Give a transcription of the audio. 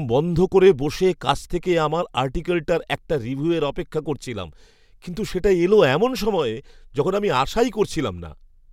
বন্ধ করে বসের কাছ থেকে আমার আর্টিকলটার একটা রিভিউয়ের অপেক্ষা করছিলাম, কিন্তু সেটা এলো এমন সময়ে যখন আমি আশাই করছিলাম না।